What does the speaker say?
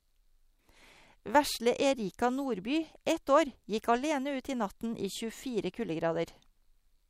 Vesle Erika Nordby, ett år, gikk alene ut i natten i 24 kuldegrader.